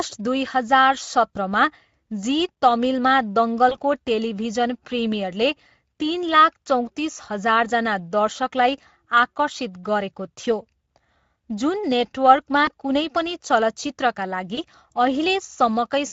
दुई हजार सत्रमा जी तमिलमा दङ्गलको टेलिभिजन प्रिमियरले तिन लाख चौतिस हजारजना दर्शकलाई आकर्षित गरेको थियो, जुन नेटवर्कमा कुनै पनि चलचित्रका लागि अहिलेसम्मकै